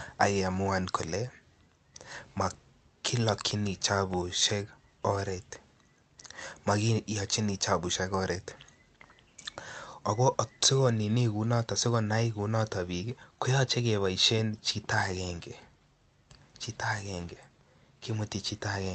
ak keamuan kele kilokyini chapusiek en oret ago asikonai kou noton bik ko nyolu keboisien chito agenge